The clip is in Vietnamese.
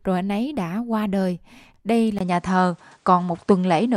rồi anh ấy đã qua đời đây là nhà thờ còn một tuần lễ nữa